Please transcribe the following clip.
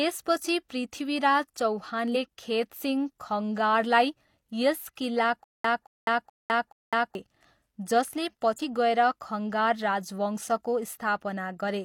त्यसपछि पृथ्वीराज चौहानले खेतसिंह खङ्गारलाई यस किल्लाको जसले पछि गएर खङ्गार राजवंशको स्थापना गरे।